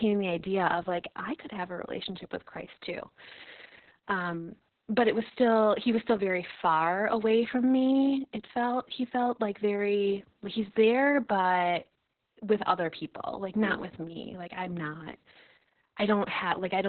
the idea of like I could have a relationship with Christ too. Um, but it was still he was still very far away from me. It felt he felt like very like he's there but with other people, like not mm-hmm. with me. Like I'm not I don't have like I